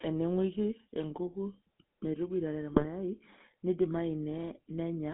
ening'uiki enkuku metoboitare irmayai, nidimayu nenya